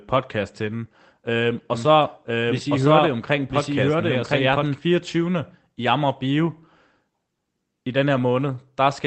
podcast til den. Øhm, og så, hvis I hører det omkring podcasten her, så jeg er den 24. i Amager Bio i den her måned. Der skal